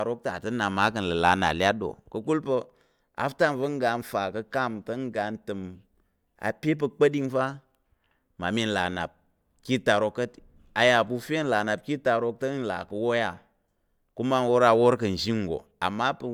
ta te nna mma ka̱ nləla na lyat ɗo? Ka̱kul pa̱ after nva̱ n ga fa ka̱ acamp te n ga təm ape pa̱ kpa̱ɗing fa mmami ka̱ nlà nnap ka̱ itarok ka̱t a yà pa̱ u fe n là nnap ká̱ itarok te, là nwor awor ka̱ awoya kuma nwor awor ka̱ nzhi nggo ama pa̱